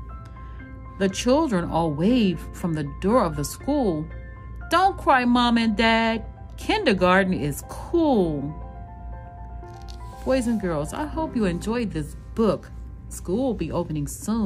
The children all waved from the door of the school. Don't cry, Mom and Dad. Kindergarten is cool. Boys and girls, I hope you enjoyed this book. School will be opening soon,